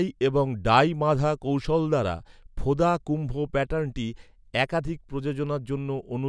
এবং ডাই বাঁধা কৌশল দ্বারা, ফোদা কুম্ভ প্যাটার্নটি একাধিক প্রযোজনার জন্য